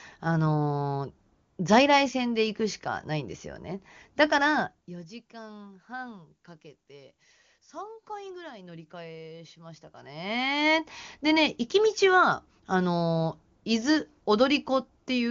あのー、在来線で行くしかないんですよね。だから4時間半かけて3回ぐらい乗り換えしましたかね。でね行き道はあのー、伊豆踊り子ってい